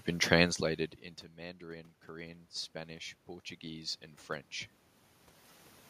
been translated into Mandarin, Korean, Spanish, Portuguese and French.